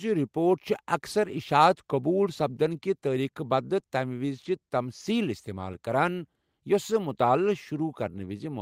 زِ ، رپورٹ چھِ اَکثَر اشعات قبوُل سپدن كہِ تاریخہٕ بدلہٕ تمہِ وِزِچہِ تمصیل اِستمال كران یوسہٕ مٖٗتعالہٕ شروع كرنہٕ وِزِ